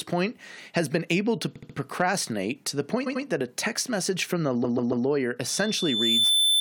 point, has been able to procrastinate to the point that a text message from the lawyer essentially reads,